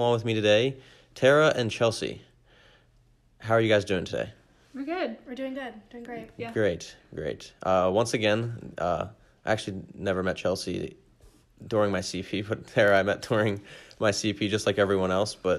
on with me today, Tara and Chelsea. How are you guys doing today? We're good. We're doing good. Doing great. Yeah. Great, great. Uh, once again, uh, I actually never met Chelsea during my CP, but Tara I met during my CP just like everyone else, but